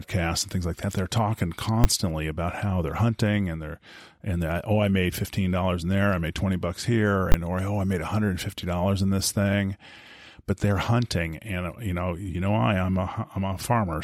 podcasts and things like that they're talking constantly about how they're hunting and they're and that oh i made $15 in there i made 20 bucks here and or oh i made $150 in this thing but they're hunting and you know you know i i'm a i'm a farmer